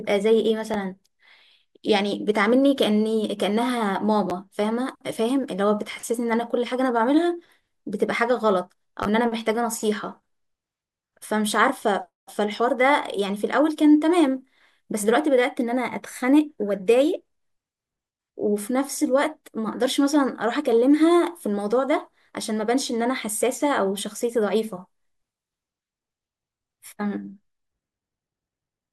بتبقى زي ايه مثلا يعني بتعاملني كاني كانها ماما فاهمه فاهم اللي هو بتحسسني ان انا كل حاجه انا بعملها بتبقى حاجه غلط او ان انا محتاجه نصيحه فمش عارفة فالحوار ده يعني في الأول كان تمام بس دلوقتي بدأت إن أنا أتخنق وأتضايق وفي نفس الوقت ما أقدرش مثلا أروح أكلمها في الموضوع ده عشان ما بانش إن أنا حساسة أو شخصيتي ضعيفة فم-